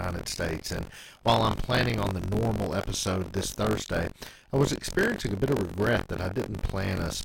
United States, and while I'm planning on the normal episode this Thursday, I was experiencing a bit of regret that I didn't plan a